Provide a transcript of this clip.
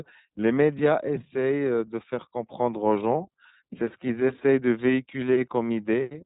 les médias essayent euh, de faire comprendre aux gens. C'est ce qu'ils essayent de véhiculer comme idée,